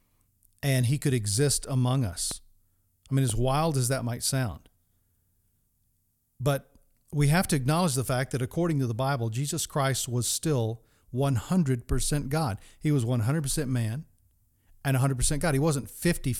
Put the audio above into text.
and He could exist among us. I mean, as wild as that might sound. But we have to acknowledge the fact that according to the Bible, Jesus Christ was still 100% God. He was 100% man and 100% God. He wasn't 50